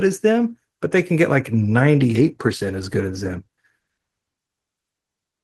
as them but they can get like 98% as good as them